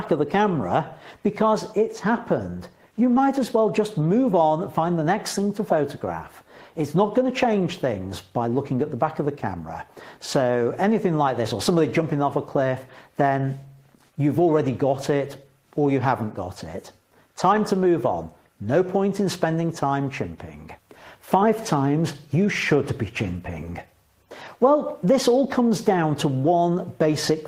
of the camera because it's happened. You might as well just move on and find the next thing to photograph. It's not going to change things by looking at the back of the camera. So anything like this, or somebody jumping off a cliff, then you've already got it or you haven't got it. Time to move on. No point in spending time chimping. Five times you should be chimping. Well, this all comes down to one basic